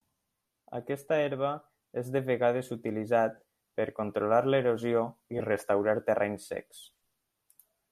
Aquesta herba és de vegades utilitzat per controlar l'erosió i restaurar terrenys secs.